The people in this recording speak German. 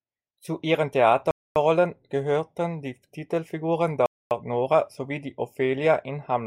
Zu ihren Theaterrollen gehörten die Titelfigur der "Nora" sowie die Ophelia in